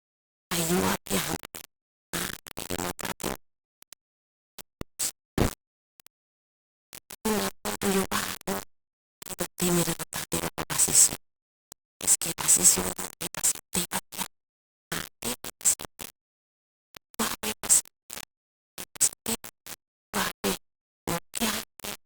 A hio aviah boneh, i ama tate bovarih ear to epiror si von ira'u, be ep ina von to yio vahat non, i ta temerer a tate vapa vasisio. Es ke vasisio nom e pasi te va viah te pe pasi viah, oh oh kua peh pasi viah, e pasi teva viah meo kua peh, meo kear pe,